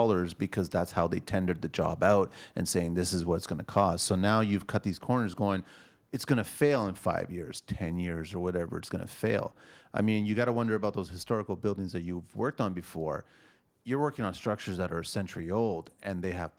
dollars because that's how they tendered the job out and saying this is what it's going to cost? So now you've cut these corners going, it's going to fail in five years, 10 years, or whatever. It's going to fail. I mean, you got to wonder about those historical buildings that you've worked on before. You're working on structures that are a century old and they have